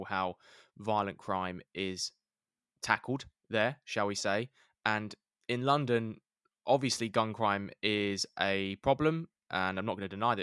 how violent crime is tackled there, shall we say. And in London, obviously, gun crime is a problem. And I'm not going to deny that